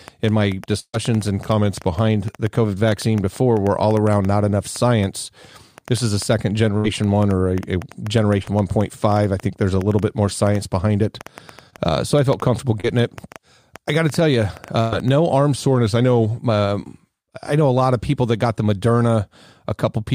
In my discussions and comments behind the COVID vaccine before were all around not enough science. This is a second generation one or a, a generation 1.5. I think there's a little bit more science behind it. Uh, so I felt comfortable getting it. I got to tell you, uh, no arm soreness. I know. Um, I know a lot of people that got the Moderna, a couple